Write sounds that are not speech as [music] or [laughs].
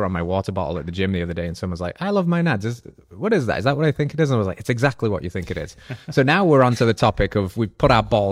on my water bottle at the gym the other day and someone was like, I love my nads. Is, what is that? Is that what I think it is? And I was like, it's exactly what you think it is. [laughs] so now we're onto the topic of we've put our balls